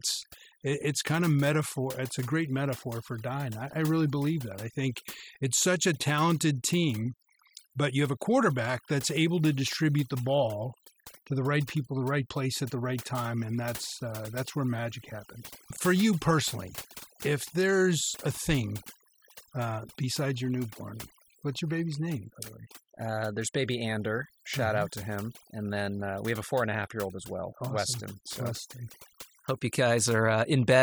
that's it, it's kind of metaphor. It's a great metaphor for Dine. I, I really believe that. I think it's such a talented team, but you have a quarterback that's able to distribute the ball to the right people, the right place at the right time, and that's uh, that's where magic happens. For you personally, if there's a thing uh, besides your newborn, what's your baby's name, by the way? Uh, there's baby Ander. Shout mm-hmm. out to him, and then uh, we have a four and a half year old as well, awesome. Weston. So. Weston. Hope you guys are uh, in